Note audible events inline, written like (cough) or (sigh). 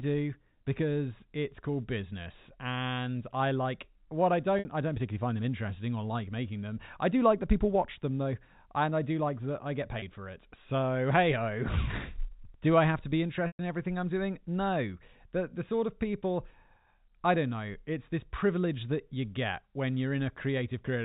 do because it's called business and I like what I don't I don't particularly find them interesting or like making them. I do like that people watch them though and I do like that I get paid for it. So, (laughs) hey ho. (laughs) do I have to be interested in everything I'm doing? No. The the sort of people I don't know, it's this privilege that you get when you're in a creative career.